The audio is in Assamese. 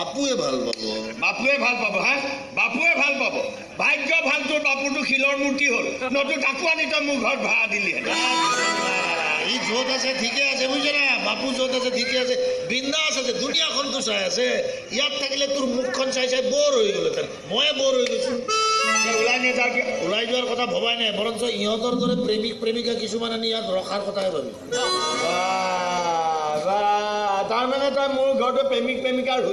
বাপুৱে ভাল পাব বাপুৱে ভাল পাব হা বাপুৱে ভাল পাব ভাগ্য ভাল তোৰ বাপুটো শিলৰ মূৰ্তি হ'ল নতো তাকো আনি তই মোৰ ঘৰত ভাড়া দিলিহেঁতেন ই য'ত আছে ঠিকে আছে বুজিছ না বাপু য'ত আছে ঠিকে আছে বিন্দাস আছে দুনিয়াখনতো চাই আছে ইয়াত থাকিলে তোৰ মুখখন চাই চাই বৰ হৈ গ'লহেঁতেন মই বৰ হৈ গৈছোঁ ওলাই নে তাকে ওলাই যোৱাৰ কথা ভবাই নাই বৰঞ্চ ইহঁতৰ দৰে প্ৰেমিক প্ৰেমিকা কিছুমান আনি ইয়াত ৰখাৰ কথাহে ভাবি তাৰমানে তই মোৰ ঘৰতে প্ৰেমিক প্ৰেমিকাৰ